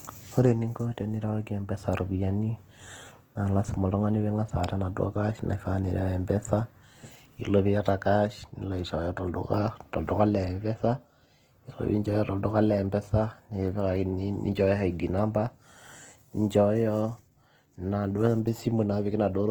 Ore eninko tenirewaki empesa iropiyiani naa lazima oltung'ani pee ing'as aishooyo enaduo cash naifaa nireu empesa yiolo piata cash nilo aishoyo tolduka le empesa yiolo peinjooyo tolduka le empesa nikipikakini ninchooyo Id number nichooyo inaduoo amba esimu naapiki inaduo